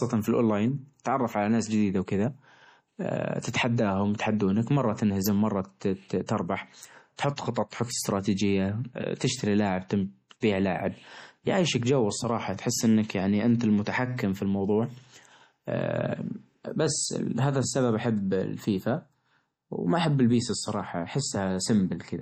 وبصوته وهدوء البحر وأحب إنى أسرح مع البحر أروح كدا مع البحر، أحب إنى دائما أكون چالس كدا مستكن، الچبال يعنى بيئة صحراوية قاحلة، لونها غامق أو داكن